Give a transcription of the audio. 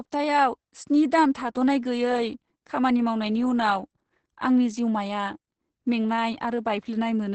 सप्तायाव स्नि सान थाद'नाय गैयै खामानि मावनायनि उनाव आंनि जिउमाया मेंनाय आरो बायफ्लेनाय मोनो।